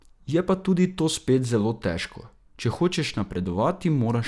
Je pa tudi to spet zelo težko, če hočeš napredovati, moraš